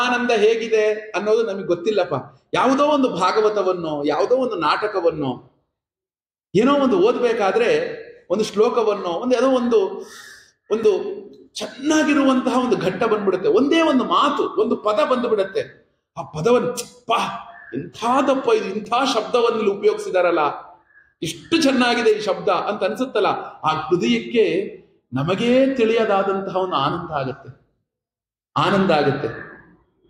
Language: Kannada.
ಬ್ರಹ್ಮಾನಂದ ಹೇಗಿದೆ ಅನ್ನೋದು ನಮಗೆ ಗೊತ್ತಿಲ್ಲಪ್ಪ ಯಾವುದೋ ಒಂದು ಭಾಗವತವನ್ನು ಯಾವುದೋ ಒಂದು ನಾಟಕವನ್ನು ಏನೋ ಒಂದು ಓದಬೇಕಾದ್ರೆ ಒಂದು ಶ್ಲೋಕವನ್ನು ಒಂದು ಯಾವುದೋ ಒಂದು ಒಂದು ಚೆನ್ನಾಗಿರುವಂತಹ ಒಂದು ಘಟ್ಟ ಬಂದ್ಬಿಡುತ್ತೆ ಒಂದೇ ಒಂದು ಮಾತು ಒಂದು ಪದ ಬಂದು ಆ ಪದವನ್ನು ಪಾ ಎಂಥದಪ್ಪ ಇದು ಇಂಥ ಶಬ್ದವನ್ನು ಇಲ್ಲಿ ಉಪಯೋಗಿಸಿದಾರಲ್ಲ ಇಷ್ಟು ಚೆನ್ನಾಗಿದೆ ಈ ಶಬ್ದ ಅಂತ ಅನ್ಸುತ್ತಲ್ಲ ಆ ಹೃದಯಕ್ಕೆ ನಮಗೇ ತಿಳಿಯದಾದಂತಹ ಒಂದು ಆನಂದ ಆಗುತ್ತೆ ಆನಂದ ಆಗುತ್ತೆ